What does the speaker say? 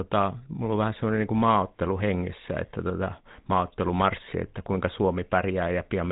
tota, mulla on vähän semmoinen niin maaottelu hengessä, että tota, marssi, että kuinka Suomi pärjää ja pian